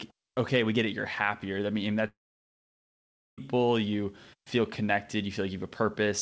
okay, we get it. You're happier. I mean, that people, you feel connected, you feel like you have a purpose,